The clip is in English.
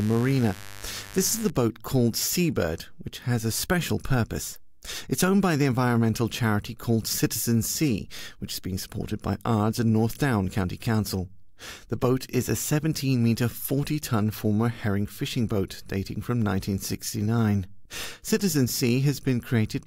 Marina. This is the boat called Seabird, which has a special purpose. It's owned by the environmental charity called Citizen Sea, which is being supported by Ards and North Down County Council. The boat is a 17 metre, 40 ton former herring fishing boat dating from 1969. Citizen Sea has been created